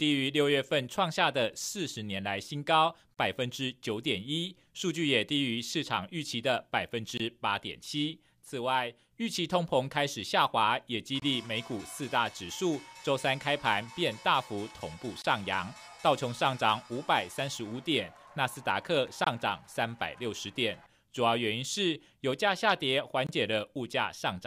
低于六月份创下的四十年来新高百分之九点一，数据也低于市场预期的百分之八点七。此外，预期通膨开始下滑，也激励美股四大指数周三开盘便大幅同步上扬，道琼上涨五百三十五点，纳斯达克上涨三百六十点。主要原因是油价下跌缓解了物价上涨